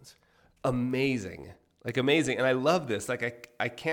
Amazing. Like amazing. And I love this. Like I I can't